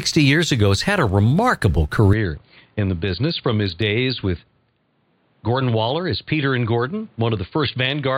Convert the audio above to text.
years ago, has had a remarkable career in the business from his days with Gordon Waller is Peter and Gordon, one of the first vanguards